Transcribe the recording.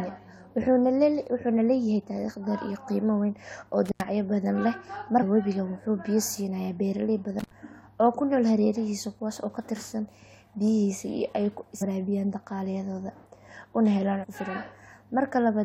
wuxuuna leeyahay taariikh dheer iyo qiimo weyn oo dhinacyo badan leh marka webigan wuxuu biyo siinayaa beeraley badan oo ku nool hareerihiisa kuwaas oo ku tiirsan biyihiisa waraabiyaan dalagyadooda una helaan ku filan marka labaad